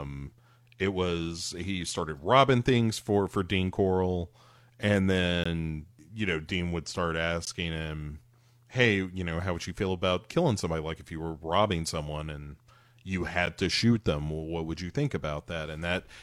um, it was he started robbing things for for Dean Corll, and then you know Dean would start asking him, "Hey, you know, how would you feel about killing somebody? Like if you were robbing someone and." you had to shoot them well, what would you think about that and that